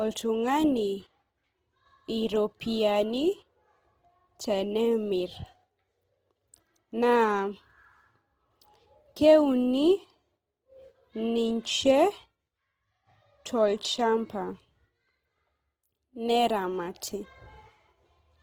oltung'ani iropiyiani tenemirr naa keuni ninche tolchamba neramati